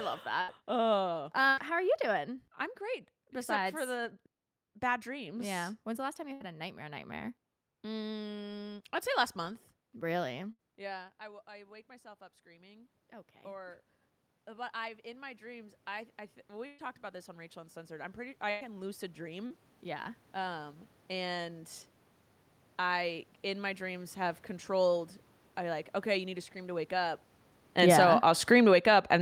love that. Oh. Um, how are you doing? I'm great. Besides for the bad dreams. Yeah. When's the last time you had a nightmare nightmare? Mm, I'd say last month. Really? Yeah. I, w- I wake myself up screaming. Okay. Or uh, but I've in my dreams I I th- well, we've talked about this on Rachel Uncensored. I'm pretty I can lucid dream. Yeah. Um and I in my dreams have controlled I like okay, you need to scream to wake up and yeah. so I'll scream to wake up. And then